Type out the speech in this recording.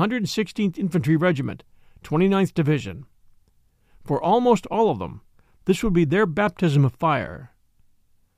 116th Infantry Regiment, 29th Division. For almost all of them, this would be their baptism of fire.